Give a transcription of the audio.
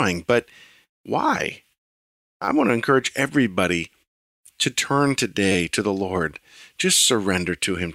but why? I want to encourage everybody to turn today to the Lord. Just surrender to Him